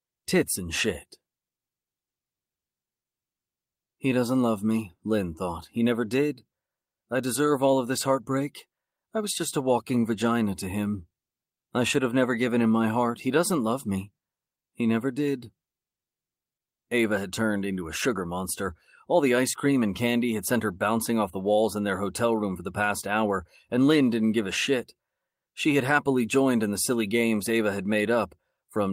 Tits and Shit. He doesn't love me, Lynn thought. He never did. I deserve all of this heartbreak. I was just a walking vagina to him. I should have never given him my heart. He doesn't love me. He never did. Ava had turned into a sugar monster. All the ice cream and candy had sent her bouncing off the walls in their hotel room for the past hour, and Lynn didn't give a shit. She had happily joined in the silly games Ava had made up, from